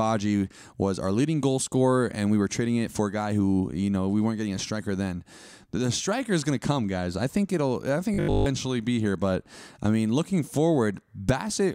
Badji was our leading goal scorer, and we were trading it for a guy who you know we weren't getting a striker then the striker is going to come, guys. I think it'll I think it'll eventually be here. But I mean, looking forward, Bassett